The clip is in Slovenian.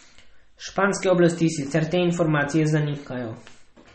Španske oblasti sicer te informacije zanikajo.